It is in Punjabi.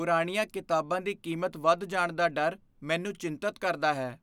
ਪੁਰਾਣੀਆਂ ਕਿਤਾਬਾਂ ਦੀ ਕੀਮਤ ਵੱਧ ਜਾਣ ਦਾ ਡਰ ਮੈਨੂੰ ਚਿੰਤਤ ਕਰਦਾ ਹੈ।